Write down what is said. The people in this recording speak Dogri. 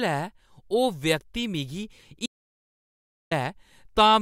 ओह् व्यक्ति मिगी ऐ तां